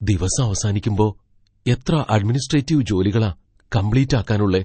ദിവസം അവസാനിക്കുമ്പോ എത്ര അഡ്മിനിസ്ട്രേറ്റീവ് ജോലികളാ കംപ്ലീറ്റ് ആക്കാൻ ഉള്ളെ.